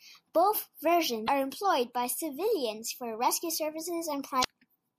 Both versions are employed by civilians for rescue services and private